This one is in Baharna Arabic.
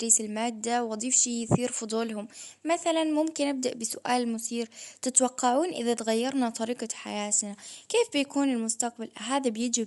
المادة يرفضوا لهم، مثلا ممكن ابدأ بسؤال مثير تتوقعون اذا تغيرنا طريقة حياتنا? كيف بيكون المستقبل هذا بيجي